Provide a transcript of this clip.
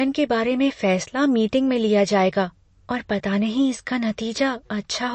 के बारे में फैसला मीटिंग में लिया जाएगा और पता नहीं इसका नतीजा अच्छा